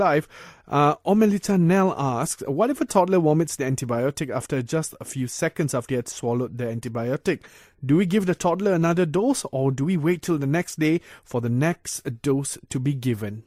Live. Uh, Omelita Nell asks, "What if a toddler vomits the antibiotic after just a few seconds after he had swallowed the antibiotic? Do we give the toddler another dose, or do we wait till the next day for the next dose to be given?"